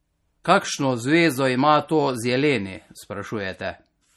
Kakšno zvezo ima to z jeleni, sprašujete?